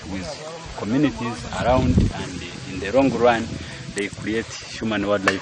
with communities around and uh, in the long run they create human wildlife